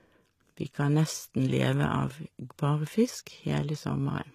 Vi kan nesten leve av g bare fisk hele sommeren.